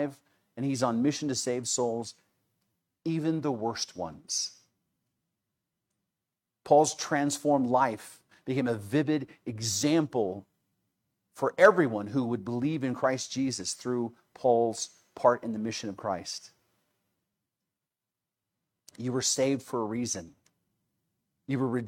and he's on mission to save souls, even the worst ones. Paul's transformed life became a vivid example for everyone who would believe in Christ Jesus through Paul's part in the mission of Christ. You were saved for a reason. You were